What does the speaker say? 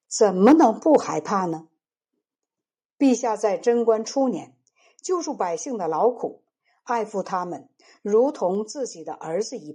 怎么能不害怕呢？”陛下在贞观初年救助百姓的劳苦，爱护他们如同自己的儿子一